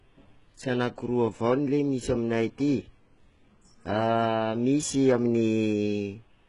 tsy anakiroa avao ley misy aminay aty, misy amin'ny